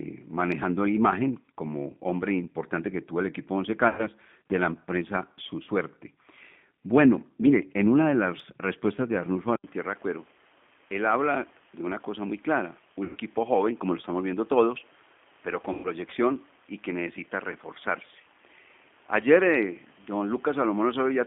manejando imagen como hombre importante que tuvo el equipo Once Caldas de la empresa Su Suerte. Bueno, mire, en una de las respuestas de Arnulfo Valentierra Cuero, él habla de una cosa muy clara. Un equipo joven, como lo estamos viendo todos, pero con proyección y que necesita reforzarse. Ayer eh, don Lucas Salomón Osorio ya